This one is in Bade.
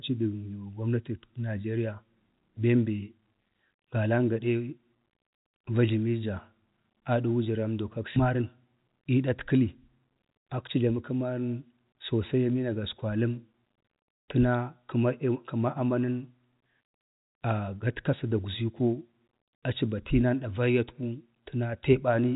﻿kwaci dən gomnatətkən nijeriya kwaci dən bem be galan gada va jləmija ka kəmarən aci jləma kəmaran jire mana gaskwaləm təna kəma i kəma amanən gatkasa gadgwi ako, aci ba tinan davaiyyatku təna təbani